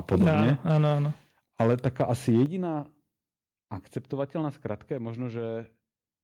podobne. Áno, áno, áno ale taká asi jediná akceptovateľná skratka je možno, že